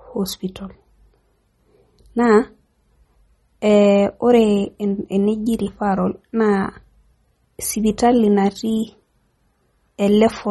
hospital naa ee ore eneji referral sipitali natii